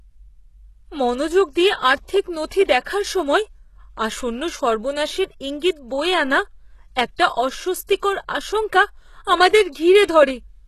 মনোযোগ দিয়ে আর্থিক নথি দেখার সময় আসন্ন সর্বনাশের ইঙ্গিত বয়ে আনা একটা অস্বস্তিকর আশঙ্কা আমাদের ঘিরে ধরে।